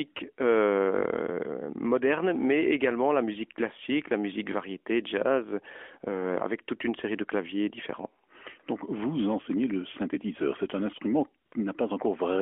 euh, moderne, mais également la musique classique, la musique variété, jazz, euh, avec toute une série de claviers différents. Donc vous enseignez le synthétiseur. C'est un instrument qui n'a pas encore vraiment